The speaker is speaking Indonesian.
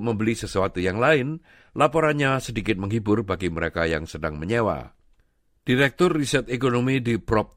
membeli sesuatu yang lain, laporannya sedikit menghibur bagi mereka yang sedang menyewa. Direktur Riset Ekonomi di